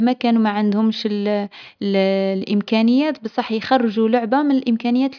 كان ما عندهمش الـ الإمكانيات بصح يخرجو لعبة من الامكانيات